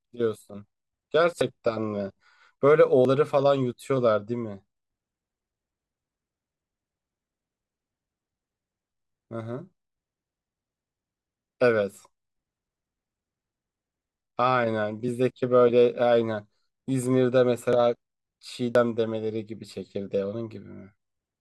diyorsun. Gerçekten mi? Böyle o'ları falan yutuyorlar değil mi? Hı hı. Evet. Aynen bizdeki böyle aynen. İzmir'de mesela Çiğdem demeleri gibi çekirdeği onun gibi mi?